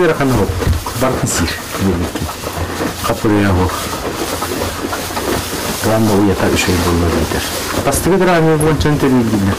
Кыланда уята үшөй болур битер. Пастыгы дыр аңыр бончан төрүр билдер.